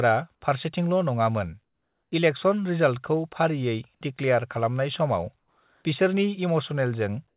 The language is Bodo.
फार्सथिंल नङामोन इलेकसन रिजालतखौ फारियै डिक्लेयार खालामनाय समाव बिसोरनि इमसनेलजों